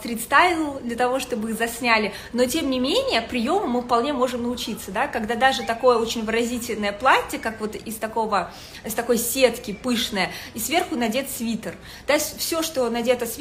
стрит-стайлу для того, чтобы их засняли. Но тем не менее, приему мы вполне можем научиться, да, когда даже такое очень выразительное платье, как вот из такого, из такой сетки пышное, и сверху надет свитер. То есть все, что надето